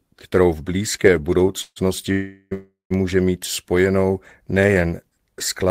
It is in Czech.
kterou v blízké budoucnosti může mít spojenou nejen s kladnými, ale i